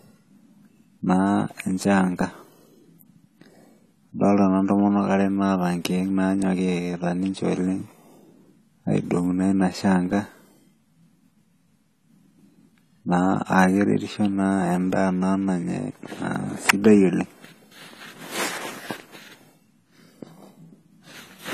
naa enchaanga adolta naaa intomonk are naata inkeek naanyokita ninche oleng aidong'u naa ina shaanga naa akeretisho endaa naa nanya naa sidai oleng.